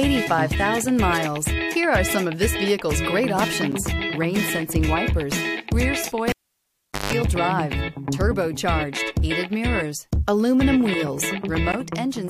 85,000 miles. Here are some of this vehicle's great options. Rain sensing wipers, rear spoiler, drive, turbocharged, heated mirrors, aluminum wheels, remote engine